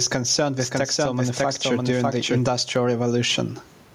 is concerned with textile manufacture during the Industrial Revolution.